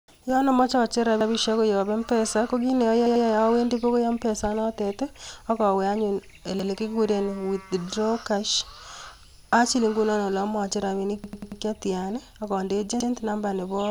Yon omoche acher rabisiek koyoob mpesa ko kit neoyoe awendii bokoi mpesa inotet ak awe anyun elekikuuren withdraw cash. Achil ingunon ole amoche acher rabisiek che tianaa, akondechi nambait nebo